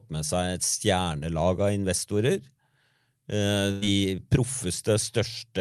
med seg et stjernelag av investorer Eh, de proffeste, største,